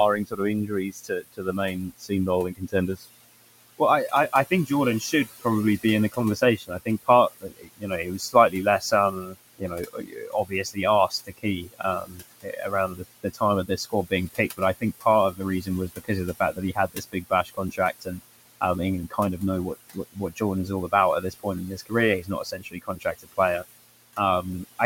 barring sort of injuries to to the main seam bowling contenders? Well, I, I, I, think Jordan should probably be in the conversation. I think part, you know, it was slightly less, um, you know, obviously asked to key um, around the, the time of this squad being picked. But I think part of the reason was because of the fact that he had this big bash contract and um, England kind of know what, what, what Jordan's all about at this point in his career. He's not essentially centrally contracted player. Um, I,